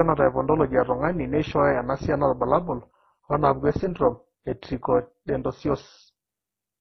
ephenotype ontology etung'ani neishooyo enasiana oorbulabul onaapuku esindirom eTricho dento osseouse.